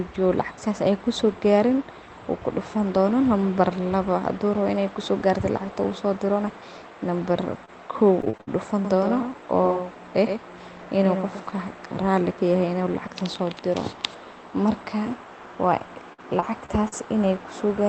joojiyo lacag sas ayeey kusogaarin u kudufan doono lambar laabo haduu rabo iney kusogarto lacagta u sodirana lambar kow u kudufan doono oo ah inuu qofka raali kayahay inuu lacagto sodiroo marka lacagtas ineey kusogartay